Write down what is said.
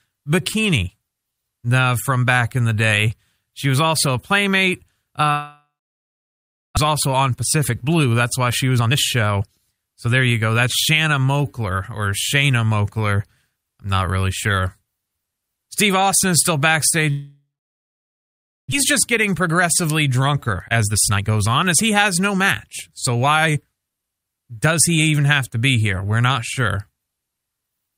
bikini uh, from back in the day. She was also a Playmate uh, also on Pacific Blue. That's why she was on this show. So there you go. That's Shanna Moakler or Shana Moakler. I'm not really sure. Steve Austin is still backstage he's just getting progressively drunker as this night goes on, as he has no match. So why does he even have to be here? We're not sure.